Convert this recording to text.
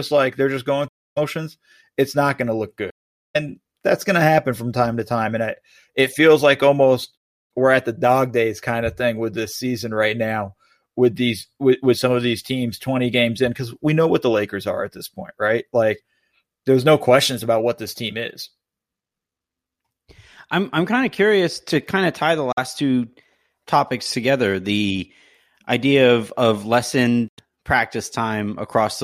like they're just going motions, it's not going to look good, and that's going to happen from time to time. And I, it feels like almost we're at the dog days kind of thing with this season right now, with these with, with some of these teams 20 games in because we know what the Lakers are at this point, right? Like there's no questions about what this team is. I'm I'm kind of curious to kind of tie the last two topics together. The idea of of lessened practice time across the